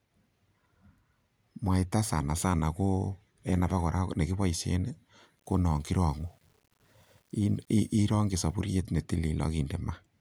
mwait a sanasana ko en abakora ko nekiboishen ko non kirong'u, irongi soburiet ne tilil ak inde maa